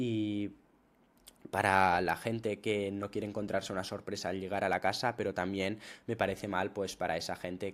y para la gente que no quiere encontrarse una sorpresa al llegar a la casa, pero también me parece mal pues para esa gente